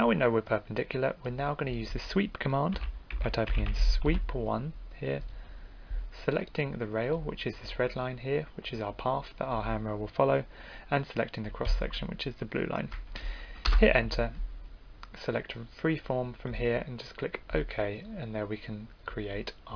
Now we know we're perpendicular, we're now going to use the sweep command by typing in sweep1 here, selecting the rail, which is this red line here, which is our path that our hammer will follow, and selecting the cross section, which is the blue line. Hit enter, select freeform from here and just click OK and there we can create our